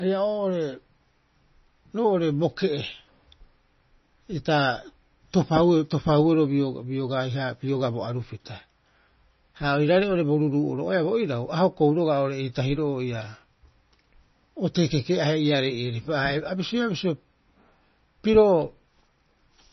haia roo'ore bo ke'e ita topaueroo biogaiha biogaa bo arupita. Ha oiraarei oo'ore bo ruruu'oro'oea bo irau, a hokou roga'a oo'ore eitahiro'oo ia otei kekeahe iaarei eeripa'aha. A bisioea bisio, piroraba